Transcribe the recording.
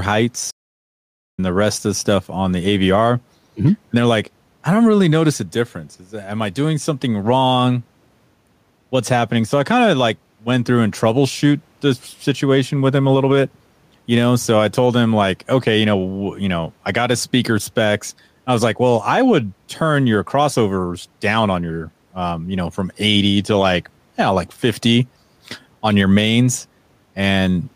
heights the rest of the stuff on the AVR. Mm-hmm. And they're like, I don't really notice a difference. Is that, am I doing something wrong? What's happening? So I kind of like went through and troubleshoot the situation with him a little bit, you know. So I told him like, okay, you know, w- you know, I got his speaker specs. I was like, well, I would turn your crossovers down on your um, you know, from 80 to like, yeah, like 50 on your mains and